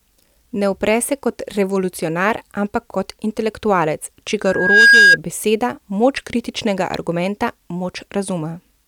Ne upre se kot revolucionar, ampak kot intelektualec, čigar orožje je beseda, moč kritičnega argumenta, moč razuma.